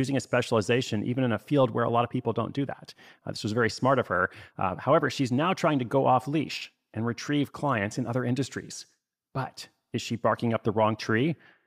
a specialization, even in a field where a lot of people don't do that. Uh, this was very smart of her. Uh, however, she's now trying to go off leash and retrieve clients in other industries. But is she barking up the wrong tree?